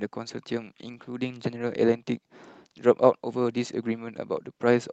the consortium including General Atlantic drop out over disagreement about the price